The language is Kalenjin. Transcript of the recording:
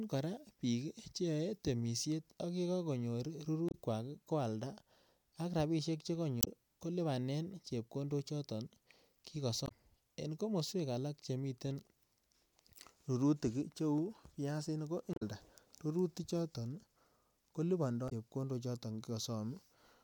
kora biik cheyoe temisiet ak ye kakonyor rurutikwak ko alda ak rapisiek che kanyor kolubanen chepkondochoto kigasom. En komoswek alak chemiten rurutik cheu piasinik ko ingwalda rurutichoton kolubandoen chepkondo choton kigasom